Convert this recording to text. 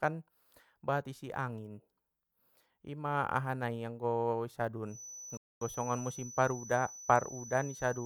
bahat i si angin, ima aha nai anggo isadun anggo songon musim paruuda- parudan i sadun